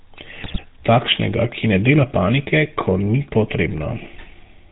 Takšnega, ki ne dela panike, ko ni potrebno.